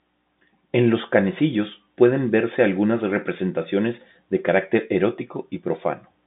En los canecillos pueden verse algunas representaciones de carácter erótico y profano.